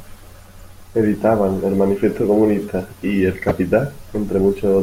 Editaban "El Manifiesto Comunista" y "El Capital", entre muchos